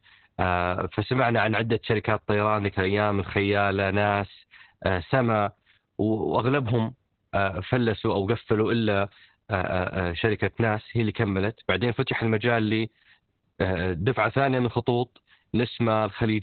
آه، فسمعنا عن عده شركات طيران ذيك الايام الخياله ناس آه، سما واغلبهم آه، فلسوا او قفلوا الا شركه ناس هي اللي كملت بعدين فتح المجال ل دفعه ثانيه من الخطوط نسمة الخليجية